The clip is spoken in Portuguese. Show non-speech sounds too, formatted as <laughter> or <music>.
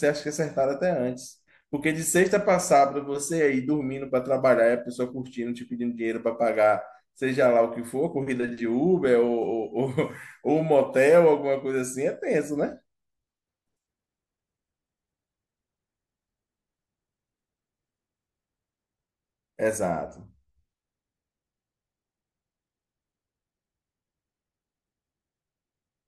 ser, acho que, acertado até antes. Porque de sexta para sábado, você aí dormindo para trabalhar, e a pessoa curtindo, te pedindo dinheiro para pagar, seja lá o que for, corrida de Uber ou, ou, ou <laughs> ou motel, alguma coisa assim, é tenso, né? Exato.